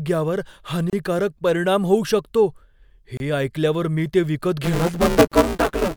आरोग्यावर हानिकारक परिणाम होऊ शकतो हे ऐकल्यावर मी ते विकत घेणंच बंद करून टाकलं.